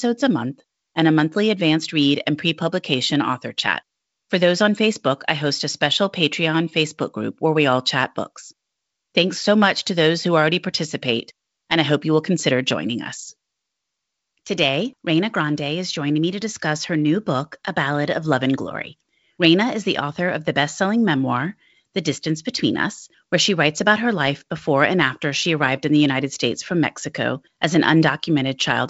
a month and a monthly advanced read and pre publication author chat. For those on Facebook, I host a special Patreon Facebook group where we all chat books. Thanks so much to those who already participate, and I hope you will consider joining us. Today, Reyna Grande is joining me to discuss her new book, A Ballad of Love and Glory. Reyna is the author of the best selling memoir, The Distance Between Us, where she writes about her life before and after she arrived in the United States from Mexico as an undocumented child